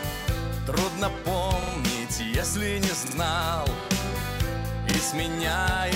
Трудно помнить, если не знал И сменяет